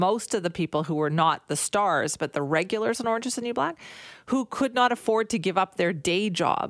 most of the people who were not the stars, but the regulars in Orange is the New Black, who could not afford to give up their day jobs